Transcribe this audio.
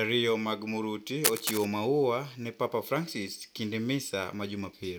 ariyo mag murutu ochiwo maua ne Papa Francis kinde misa ma jumapil.